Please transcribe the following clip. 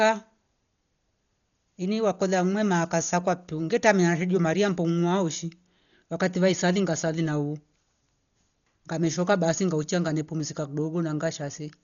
ini ngamememaa ksi sakwa ngehutrania remio maria mbongo'oha hosi wakat valisali ngasali. havo ngamemeshoka ngamepumsika kidogo na ngosha se.